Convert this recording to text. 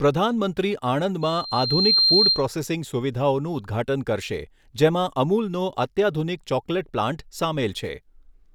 પ્રધાનમંત્રી આણંદમાં આધુનિક ફૂડ પ્રોસેસિંગ સુવિધાઓનું ઉદ્ઘાટન કરશે, જેમાં અમૂલનો અત્યાધુનિક ચોકલેટ પ્લાન્ટ સામેલ છે.